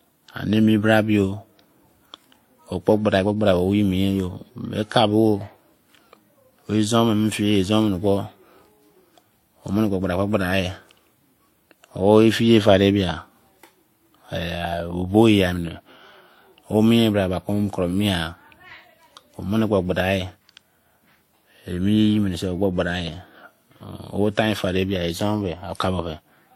eha mi bra bi ye ohpo gba dei ke gba dei ye meh kagbo o izon me feiye omene gba dei ya ogbo ya me ko mie bra ka mien ya omene kpo gba dei emiye kpo